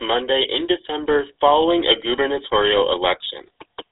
Monday in December following a gubernatorial election.